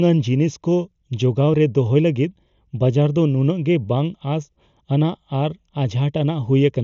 ᱡᱤᱱᱤᱥ ᱠᱚ ᱡᱚᱜᱟᱣ ᱨᱮ ᱫᱚᱦᱚᱭ ᱞᱟᱹᱜᱤᱫ ᱵᱟᱡᱟᱨ ᱫᱚ ᱱᱩᱱᱟᱹᱜ ᱜᱮ ᱵᱟᱝ ᱟᱥ ᱟᱱᱟᱜ ᱟᱨ ᱟᱡᱷᱟᱴ ᱟᱱᱟᱜ ᱦᱩᱭ ᱟᱠᱟᱱᱟ